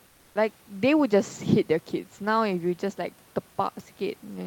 like they would just hit their kids now if you just like tepak sikit kan